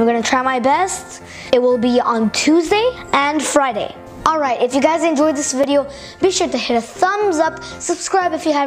I'm gonna try my best. It will be on Tuesday and Friday. Alright, if you guys enjoyed this video, be sure to hit a thumbs up, subscribe if you haven't